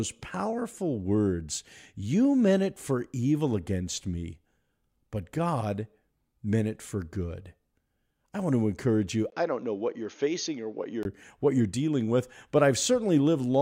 powerful words, You meant it for evil against me, but God meant it for good. I want to encourage you. I don't know what you're facing or what you're what you're dealing with, but I've certainly lived